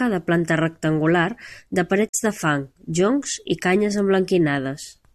de planta rectangular de parets de fang, joncs i canyes emblanquinades.